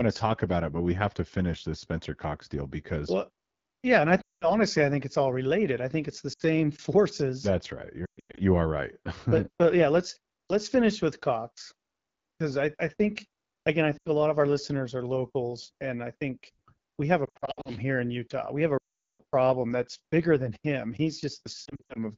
to talk about it, but we have to finish this Spencer Cox deal because. Well, yeah, and I honestly, I think it's all related. I think it's the same forces. That's right. You're you, you are right. but but yeah, let's let's finish with Cox because I I think again I think a lot of our listeners are locals, and I think we have a problem here in Utah. We have a problem that's bigger than him. He's just the symptom of